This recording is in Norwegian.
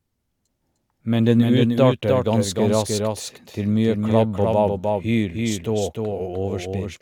Men den utarter ganske raskt, til mye klabb og babb, hyl, ståk og overspill.